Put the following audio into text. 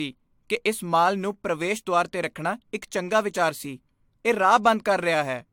ਸੀ ਕਿ ਇਸ ਮਾਲ ਨੂੰ ਪ੍ਰਵੇਸ਼ ਦੁਆਰ 'ਤੇ ਰੱਖਣਾ ਇੱਕ ਚੰਗਾ ਵਿਚਾਰ ਸੀ? ਇਹ ਰਾਹ ਬੰਦ ਕਰ ਰਿਹਾ ਹੈ।